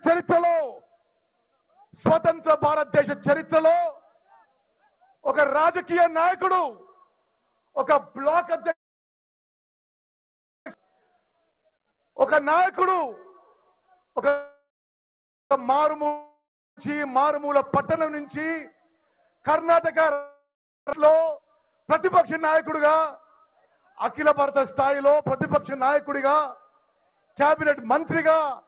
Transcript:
చరిత్రలో స్వతంత్ర భారతదేశ చరిత్రలో ఒక రాజకీయ నాయకుడు ఒక బ్లాక్ అధ్యక్షుడి ఒక నాయకుడు ఒక మారుమూల నుంచి మారుమూల పట్టణం నుంచి కర్ణాటక లో ప్రతిపక్ష నాయకుడిగా అఖిల భారత స్థాయిలో ప్రతిపక్ష నాయకుడిగా కేబినెట్ మంత్రిగా